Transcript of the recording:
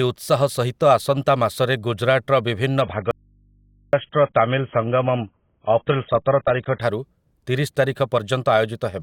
ଉତ୍ସାହ ସହିତ ଆସନ୍ତା ମାସରେ ଗୁଜରାଟର ବିଭିନ୍ନ ଭାଗରେ ସୌରାଷ୍ଟ୍ର ତାମିଲ୍ ସଂଗମମ୍ ଅପ୍ରେଲ ସତର ତାରିଖଠାରୁ ତିରିଶ ତାରିଖ ପର୍ଯ୍ୟନ୍ତ ଆୟୋଜିତ ହେବ